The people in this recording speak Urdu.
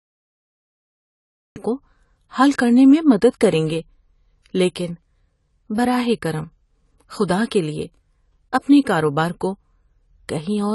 کو حل کرنے میں مدد کریں گے لیکن براہ کرم، خدا کے لیے اپنے کاروبار کو کہیں اور